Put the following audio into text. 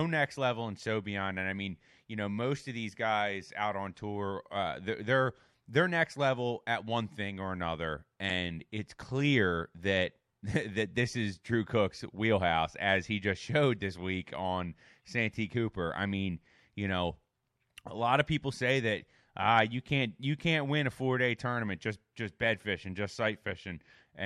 next level and so beyond and i mean you know most of these guys out on tour uh, they're they're next level at one thing or another and it's clear that that this is Drew Cook's wheelhouse, as he just showed this week on Santee Cooper. I mean, you know, a lot of people say that uh, you can't you can't win a four day tournament just just bed fishing, just sight fishing,